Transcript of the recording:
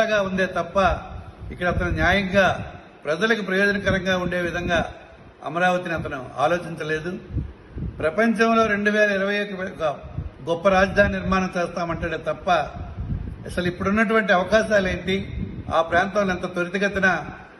ఉందే తప్ప ఇక్కడ అతను న్యాయంగా ప్రజలకు ప్రయోజనకరంగా ఉండే విధంగా అమరావతిని అతను ఆలోచించలేదు ప్రపంచంలో రెండు వేల ఇరవై ఒక గొప్ప రాజధాని నిర్మాణం చేస్తామంటాడే తప్ప అసలు ఇప్పుడున్నటువంటి అవకాశాలు ఏంటి ఆ ప్రాంతంలో ఎంత త్వరితగతిన